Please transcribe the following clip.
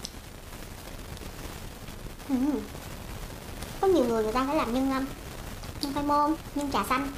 Ừ. có nhiều người người ta phải làm nhân lâm nhân khoai môn nhân trà xanh